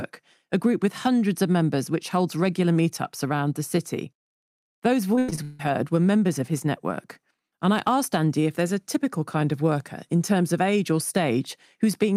a group with hundreds of members which holds regular meetups around the city. Those voices we heard were members of his network. And I asked Andy if there's a typical kind of worker, in terms of age or stage, who's being